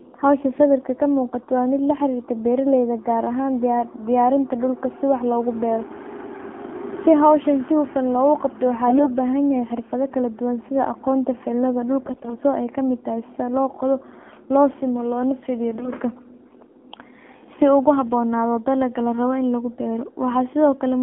Hawsha sawirka ka muuqata waa mid la xiriirta beeralayda, gaar ahaan diyaarinta dhulka si wax loogu beero. Si hawshan si hufan loo qabto, waxaa loo baahan yahay xirfado kala duwan sida aqoonta falidda dhulka, taas oo ay ka mid tahay sida loo qodo, loo simo loona nadiifiyo dhulka si uu ugu habboonaado dalagga la rabo in lagu beero. Waxaa sidoo kale